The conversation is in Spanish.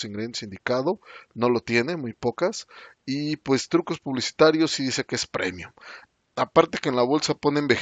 ingredientes indicado, no lo tiene, muy pocas, y pues trucos publicitarios y dice que es premium. Aparte que en la bolsa ponen